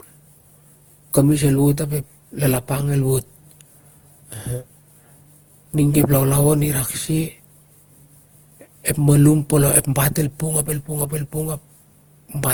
kamis el wot ap ep lala pot el wot ning ep laulau on i rakseh ep bat el pung ap el pung bat